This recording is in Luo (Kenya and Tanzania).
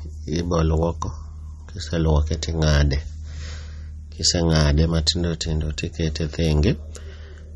iboluoko kiseluoke ting'ade, kiseng'ade matindo tindo tikete thenge.